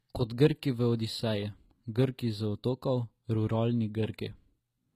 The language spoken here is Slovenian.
Kot Grki v Odiseji, Grki z otokov, ruralni Grki.